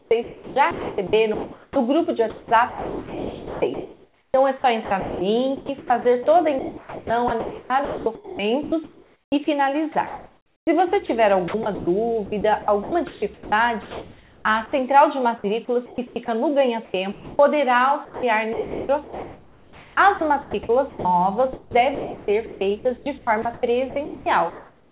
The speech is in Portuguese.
vocês já receberam no grupo de WhatsApp do filho de vocês. Então é só entrar no link, fazer toda a inscrição, anexar os documentos e finalizar. Se você tiver alguma dúvida, alguma dificuldade, a central de matrículas que fica no Ganha Tempo poderá auxiliar nesse processo. As matrículas novas devem ser feitas de forma presencial,